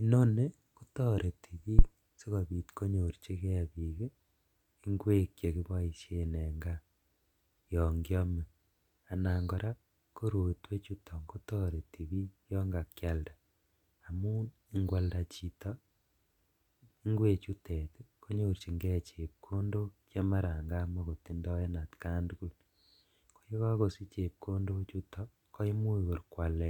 Inoni kotoreti bik sikobit konyor bik inkwek chekiboishen en kaa yon kiome anan koraa korotwechuton kotoreti bik yon ka kialda amun ikwalda chito inkwechutet konorjingee chepkondok chemaran kamakotindo en atkan tugul , ye kokosich chepkondochuto koimuch kor kwalen